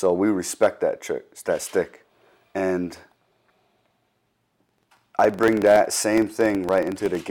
so we respect that trick, that stick, and I bring that same thing right into the